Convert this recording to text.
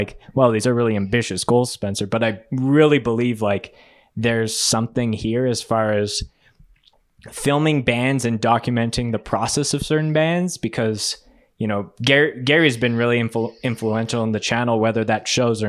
like, well, these are really ambitious goals, Spencer, but I really believe like there's something here as far as filming bands and documenting the process of certain bands because you know Gary, Gary's been really influ- influential in the channel whether that shows or